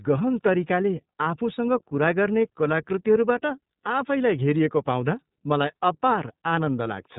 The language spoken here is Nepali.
गहन् तरिकाले आफूसँग कुरा गर्ने कलाकृतिहरूबाट आफैलाई घेरिएको पाउँदा मलाई अपार आनन्द लाग्छ।